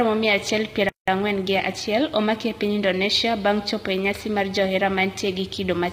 maromo mia achiel pier ang`wen gi achiel omaki e piny Indonesia bang`e chopo e nyasi mar johera mantie gi kido